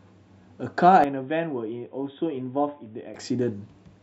a car and a van were in also involved in the accident